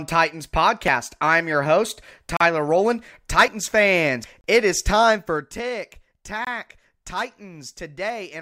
Titans podcast. I'm your host, Tyler Rowland. Titans fans, it is time for tick, tack, Titans today in